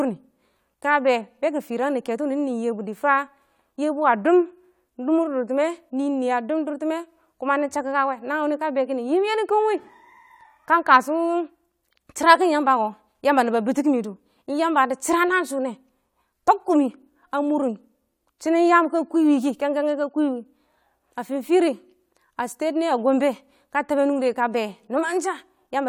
ka bɛ bɛ kɪ fɪrang nɪ, nɪɪn Yebu, dɪ Yebu a fa dʊbkɪn mʊr dʊrtɪmɛ, nɪɪn nɪye dɪ fa a dʊb dʊrtɪmɛ kʊma nɪ shak kaka wɛ, ka bɛ kɪnɪ yɪm yɪkɪnɪn kɪm wɪ, kang kashʊ shɪrakɪn Yamba kɔ, Yamba na ba bɪtʊkɪmɪ dʊ. Yamba dɪ shɪra naan shʊ nɛ, tɔk kɪmɪ a mʊrɪn shinin yaam ka kwɪ wɪ kɪ, kɛnkɛngɛ ka kwɪ wɪ a fɪɪn fɪrɪ, a statɛ nɪyɛ a gɔmbɛ, ka tabɛ nʊngdɛ ka bɛ nɪmansha yamba